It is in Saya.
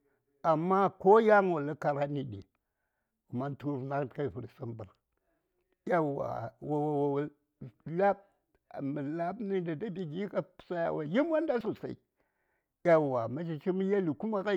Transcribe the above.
amma ko yan wosəŋ kara nəɗi man tur naŋat kai vər səmbər aeywa wo lab mə tayi lab nə datəpi gi kab sayawa yi monda sosai aeywa mə shihi mə yeli tə